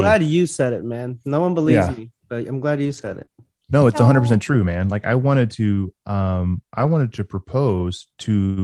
glad you said it, man. No one believes yeah. me, but I'm glad you said it. No, it's 100% true, man. Like I wanted to um I wanted to propose to